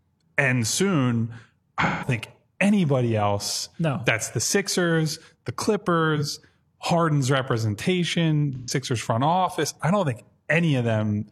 end soon. I think anybody else. No. That's the Sixers, the Clippers, Harden's representation, Sixers front office. I don't think any of them